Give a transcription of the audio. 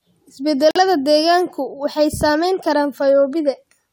Isbeddellada deegaanku waxay saamayn karaan fayoobida.